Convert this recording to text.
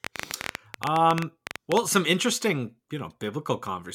Um, well, some interesting, you know, biblical conversation,